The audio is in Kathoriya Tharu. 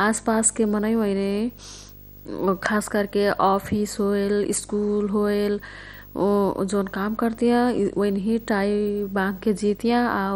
आसपासके मनैओइने खास कर्के अफिस होइल, स्कुल होइल जोन काम कर्तियाँ ओइनिही टाई बाँधके जितियाँ